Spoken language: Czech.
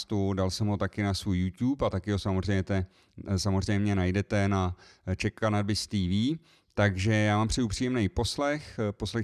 dal jsem ho taky na svůj YouTube a taky ho samozřejmě, te, samozřejmě najdete na Czech Cannabis TV, takže já vám přeju příjemný poslech, poslechněte